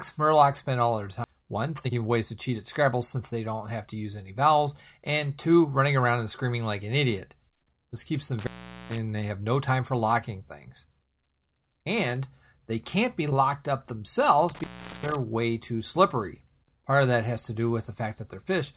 murlocs spend all their time One, thinking of ways to cheat at Scrabble since they don't have to use any vowels, and two, running around and screaming like an idiot. This keeps them and they have no time for locking things. And they can't be locked up themselves way too slippery. Part of that has to do with the fact that they're fish,